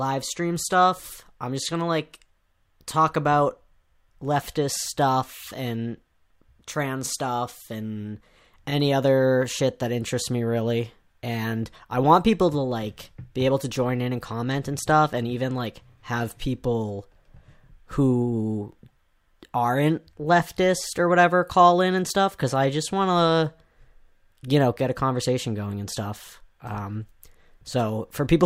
live stream stuff, I'm just gonna like talk about leftist stuff and trans stuff and any other shit that interests me really. And I want people to like be able to join in and comment and stuff and even like have people who aren't leftist or whatever call in and stuff because I just want to, you know, get a conversation going and stuff. Um, so for people